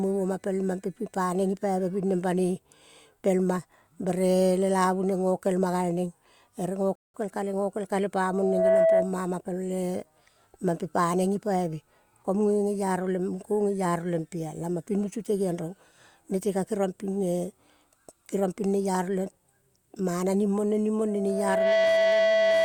moi mo pel emma pel paneng gipaive ping neng banoi pelma bere lelavi neng gokel ma gal ne, ere gokel. Kale gokel kale pa mong neng geniong mo mama pei eh. mam pe neng gipaive, ko muge geiaro le muge ko geiaro le pe-ah lam ma ping nutu te geong ron nete ka kerong le pe-ah. Lam ma ping nutu te geong ron nete ka kerong ping eh mana meng ning mana